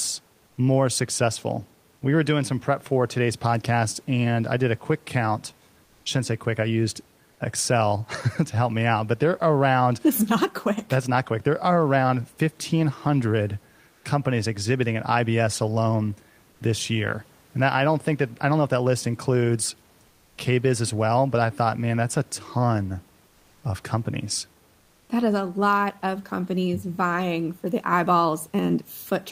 more successful. We were doing some prep for today's podcast and I did a quick count. I shouldn't say quick, I used Excel to help me out, but they're around. That's not quick. That's not quick. There are around 1,500 companies exhibiting at IBS alone this year. And that, I don't think that, I don't know if that list includes KBIS as well, but I thought, man, that's a ton of companies. That is a lot of companies vying for the eyeballs and foot